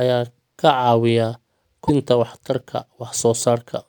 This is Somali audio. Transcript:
ayaa ka caawiya kordhinta waxtarka wax soo saarka.